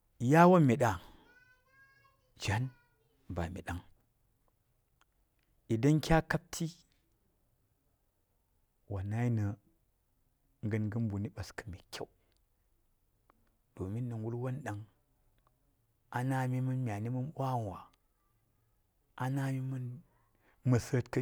﻿Yawan midah jaan ba midah vung in kya kabti wa nayi na ganga mbuni mai kyau domin na garwan ɗan a naminan myani man bwagwan ɗan a namiman myani man bwagon wa a na mi man ma satka